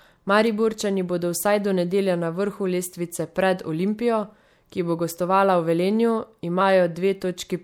Mariborčani bodo vsaj do nedelje na vrhu lestvice, pred Olimpijo, ki bo gostovala v Velenju, imajo dve točki